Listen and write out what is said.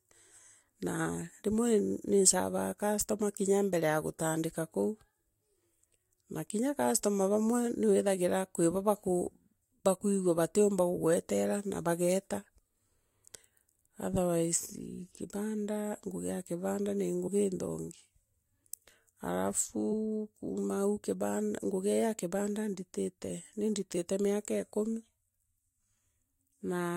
rimwe nisevua customer kinya mbere ya gutandika kou. na kinya customer bamwe niwii thagira kwibo bakwigua batiumba kuugwetera. bageeta otherwise kibanda. ngugi e kibanda ni ngugi iinthongi. Harufu. kuuma au kibanda. ngugi e kibanda nditite. ni nditite miaka ikumi